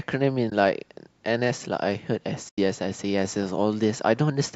acronym in like n_s lah I heard s_c_s s_c_s_s all these I don't understand